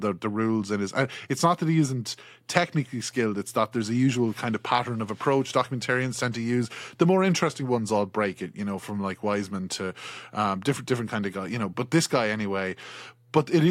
the, the rules in his. Uh, it's not that he isn't technically skilled, it's that there's a usual kind of pattern of approach documentarians tend to use. The more interesting ones all break it, you know, from like Wiseman to um, different, different kind of guy, you know, but this guy anyway. But it